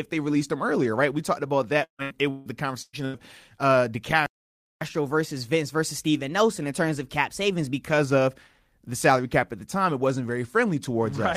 if they released him earlier, right? We talked about that when it was the conversation of uh, DeCastro versus Vince versus Steven Nelson in terms of cap savings because of the salary cap at the time. It wasn't very friendly towards right,